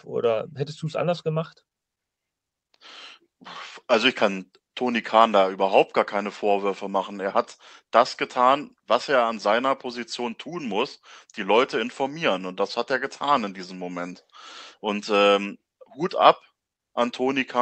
oder hättest du es anders gemacht? Also ich kann Tony Kahn da überhaupt gar keine Vorwürfe machen. Er hat das getan, was er an seiner Position tun muss, die Leute informieren. Und das hat er getan in diesem Moment. Und ähm, Hut ab an Tony